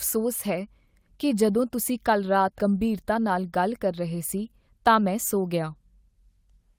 ਅਫ਼ਸੋਸ ਹੈ ਕੀ ਜਦੋਂ ਤੁਸੀਂ ਕੱਲ੍ਹ ਰਾਤ ਗੰਭੀਰਤਾ ਨਾਲ ਗੱਲ ਕਰ ਰਹੇ ਸੀ ਤਾਂ ਮੈਂ ਸੌਂ ਗਿਆ।